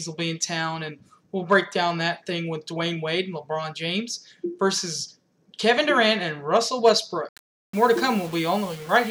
will be in town, and we'll break down that thing with Dwyane Wade and LeBron James versus Kevin Durant and Russell Westbrook. More to come will be only right